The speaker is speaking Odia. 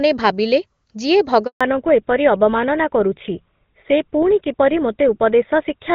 ଭାବିଲେ, ଯିଏ ଭଗବାନଙ୍କୁ ଏପରି ଅବମାନନା କରୁଛି ସେ ପୁଣି କିପରି ମୋତେ ଉପଦେଶ-ଶିକ୍ଷା